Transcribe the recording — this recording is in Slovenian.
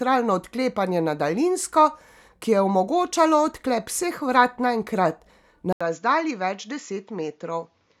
centralno odklepanje na daljinsko, ki je omogočalo odklep vseh vrat naenkrat, na razdalji več deset metrov.